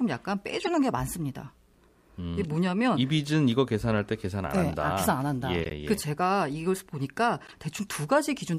약간 빼주는 게 많습니다. 음. 이게 뭐냐면 이 빚은 이거 계산할 때 계산 안 네, 아, 한다. 아, 계산 안 한다. 예, 예. 그 제가 이걸 보니까 대충 두 가지 기준